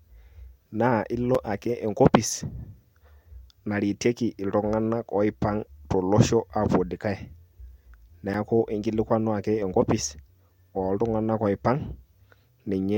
naa ilo ake enkopis naretieki iltunganak oipang tolosho aapuo dikae. niaku inkilikwanu ake enkopis oo iltunganak oipang ninye